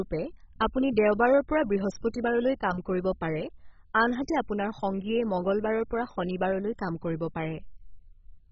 স্বৰূপে, আপুনি দেওবাৰৰ পৰা বৃহস্পতিবাৰলৈ কাম কৰিব পাৰে, আনহাতে আপোনাৰ সংগীয়ে মঙলবাৰৰ পৰা শনিবাৰলৈ কাম কৰিব পাৰে।